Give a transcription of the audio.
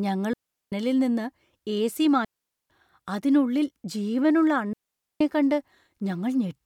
ഞങ്ങളുടെ ജനലിൽ നിന്ന് എ.സി. അതിനുള്ളിൽ ജീവനുള്ള അണ്ണാന്‍കുഞ്ഞിനെ കണ്ട് ഞങ്ങൾ